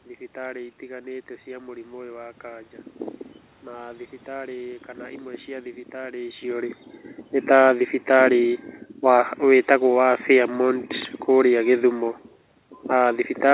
thibitarĩ itiganĩte cia mũrimũ ũyũ wa kanja, na thibitarĩ, kana imwe cia thibitarĩ icio rĩ, nĩ ta thibitarĩ wa wĩtagwo wa Fairmount kũrĩa Gĩthumo, thibitarĩ